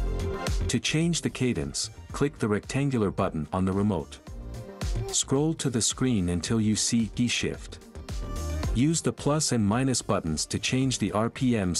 To change the cadence, click the rectangular button on the remote. Scroll to the screen until you see E-Shift. Use the plus and minus buttons to change the RPM